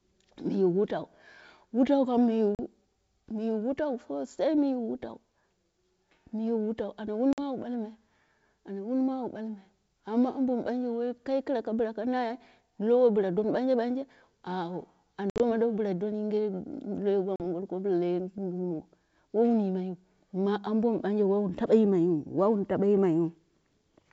Muye wutau, wutau kam, mu yiwu mu yiwu wutau sosai mu yiwu wutau, mu yiwu wutau, ana wuni ma ale balmai, ana wuni ma au balmai. Amma ambo ma banje wakai kɨraka ka na ye bɨla doni ɓanje ɓanje awo an doma dai bila doni dai howo boa al kobo gwetr yiwo, wowun yimai wu, amma ambo mu banje au taba yimaiu au tabe yimaiu,